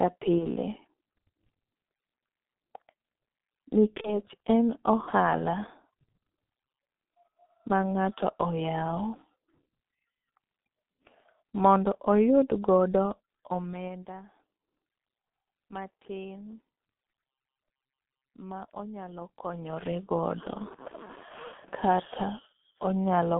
ka pile nikech en ohala mang'ato oyawo mondo oyud godo omenda matin ma onyalo konyore godo kata